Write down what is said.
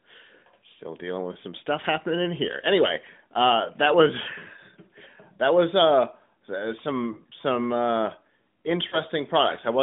still dealing with some stuff happening in here. Anyway, uh, that was that was uh, some some uh, interesting products. I